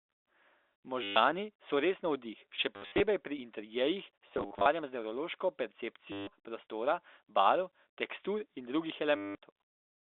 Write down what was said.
Možgani so res navdih, še posebej pri interjerjih se ukvarjam z nevrološko percepcijo prostora, barv, tekstur in drugih elementov.